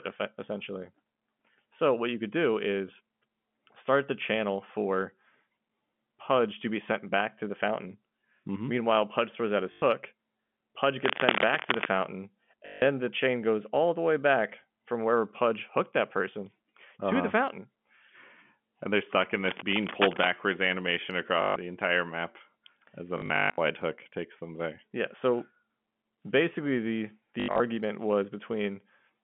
essentially. So what you could do is start the channel for Pudge to be sent back to the fountain Mm-hmm. Meanwhile, Pudge throws out his hook. Pudge gets sent back to the fountain, then the chain goes all the way back from wherever Pudge hooked that person uh-huh. to the uh-huh. fountain. And they're stuck in this being pulled backwards animation across the entire map as a map wide hook takes them there. Yeah. So basically, the the argument was between